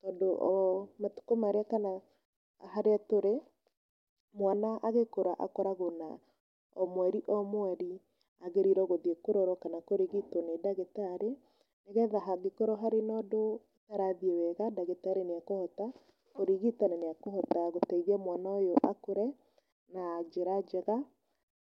tondũ o matũkũ marĩa kana harĩa tũrĩ mwana agĩkũra akoragwo na o mweri o mweri agĩrĩirwo gũthiĩ kũrorwo kana kũrigitwo nĩ ndagĩtarĩ nĩgetha hangĩkorwo harĩ na ũndũ ũtarathiĩ wega ndagĩtarĩ nĩekũhota kũrigita na nĩakũhota gũteithia mwana ũyũ akũre na njĩra njega.